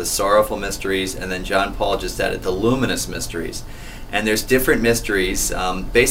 sorrowful mysteries, and then John Paul just added the luminous mysteries. And there's different mysteries, um,